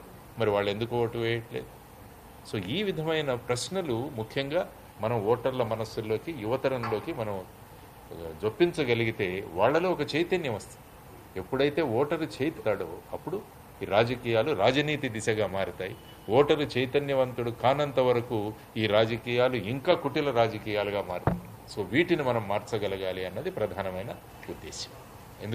మరి వాళ్ళు ఎందుకు ఓటు వేయట్లేదు సో ఈ విధమైన ప్రశ్నలు ముఖ్యంగా మనం ఓటర్ల మనస్సుల్లోకి యువతరంలోకి మనం జొప్పించగలిగితే వాళ్ళలో ఒక చైతన్యం వస్తుంది ఎప్పుడైతే ఓటరు చైతన్యవంతుడవుతాడో అప్పుడు ఈ రాజకీయాలు రాజనీతి దిశగా మారుతాయి ఓటరు చైతన్యవంతుడు కానంత వరకు ఈ రాజకీయాలు ఇంకా కుటిల రాజకీయాలుగా మారుతాయి సో వీటిని మనం మార్చగలగాలి అన్నది ప్రధానమైన ఉద్దేశం